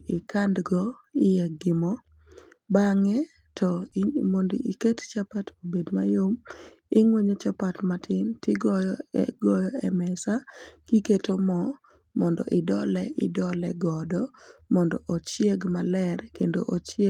ikand go iye gi mo bang'e to mondo iket chapat obed mayom, ing'uenyo chapat matin to tigoyo e mesa kiketo mo mondo idole idole godo mondo ochieg maler kendo ochieg